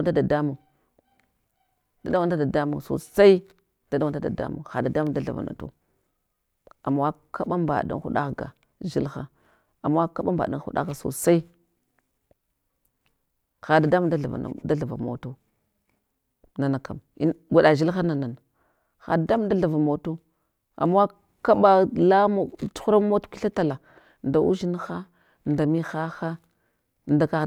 dawanata dadamun, da dawanata dadamun sosai, da ɗawanata dadamun, ha dadamun dathava natu, amawa kaɓa mɓaɗan huɗa ghga, dzilha, amawa kaɓa mbaɗan huɗa ghga sosai, ha dadamun thavana da thavamatu. Nana kam in gwaɗa dzilhana nana ha dadamun da thavamatu, amawa kaɓa lamau tsuhura mau tukwitha tula, nda udzinha nda mihaha, nda kagh